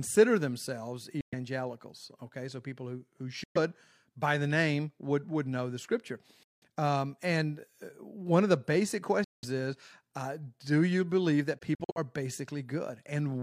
consider themselves evangelicals. Okay, so people who who should, by the name, would would know the scripture. Um, and uh, one of the basic questions is. Uh, do you believe that people are basically good? And